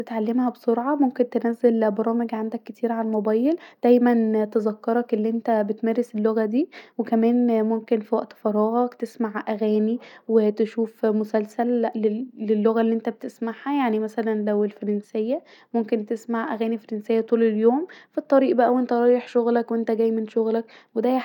تتعلمها بسرعه ممكن تنزل برامج عندك كتير علي الموبايل دايما تذكرك الي انت بتمارس اللغه ديه وكمان ممكن في وقت فراغك اسمه اغاني وتشوف مسلسل للل للغه الي انت بتسمعها يعني مثلا لو الفرنسه ممكن تسمع اغاني فرنسيه طول اليوم في الطريق بقي وانت رايح شغلك وانت جاي من شغلك ودا